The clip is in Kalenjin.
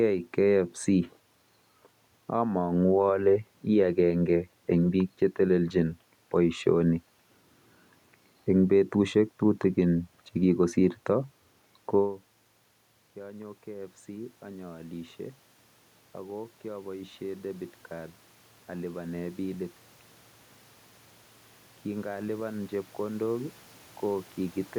mising KFC. Amang'u ale i agenge eng bik chetelelchin boisioni. Eng betusiek tutikin chekikosirto ko kianyo KFC anyaalishe ako kiaboisie Debit Card alipane pilit. Kingalipan chepkondok ko kikitil